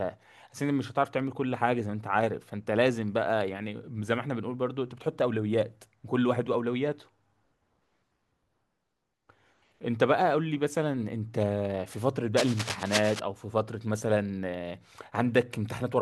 اصلا مش هتعرف تعمل كل حاجة زي ما انت عارف فانت لازم بقى يعني زي ما احنا بنقول برضو انت بتحط اولويات كل واحد واولوياته انت بقى قول لي مثلا انت في فترة بقى الامتحانات او في فترة مثلا آه، عندك امتحانات ورا